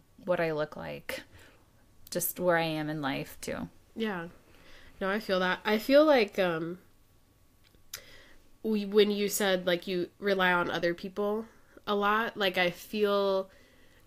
what I look like, just where I am in life too. Yeah. No, I feel that. I feel like um we when you said like you rely on other people a lot, like I feel